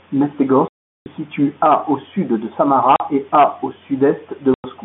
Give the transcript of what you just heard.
Neftegorsk située à au sud de Samara et à au sud-est de Moscou.